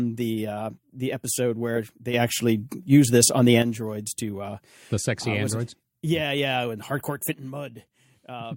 the uh, the episode where they actually use this on the androids to uh, the sexy uh, androids. Yeah, yeah, and Harcourt Fenton Mudd. Um,